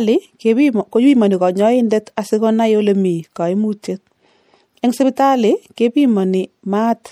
kopimoni kanyaindet asi konai ole mi kaimutyet, eng sipitali kepimoni matab